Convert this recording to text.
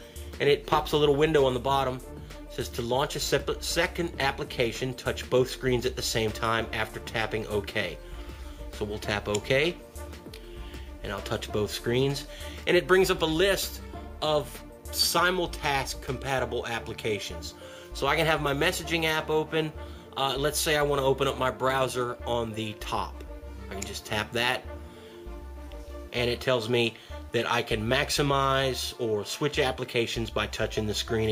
And it pops a little window on the bottom. It says to launch a separate second application, touch both screens at the same time after tapping OK. So we'll tap OK and I'll touch both screens. And it brings up a list of simultask compatible applications. So I can have my messaging app open. Uh, let's say I want to open up my browser on the top. I can just tap that and it tells me that I can maximize or switch applications by touching the screen